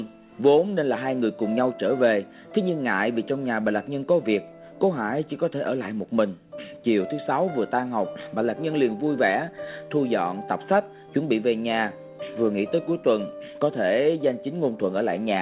vốn nên là hai người cùng nhau trở về, thế nhưng ngại vì trong nhà bà Lạc Nhân có việc, cô Hải chỉ có thể ở lại một mình. Chiều thứ sáu vừa tan học, bà Lạc Nhân liền vui vẻ, thu dọn tập sách, chuẩn bị về nhà. Vừa nghĩ tới cuối tuần, có thể danh chính ngôn thuận ở lại nhà,